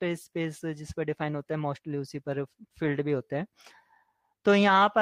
space जिस पर define होता है मोस्टली उसी पर फील्ड भी होते हैं तो यहाँ पर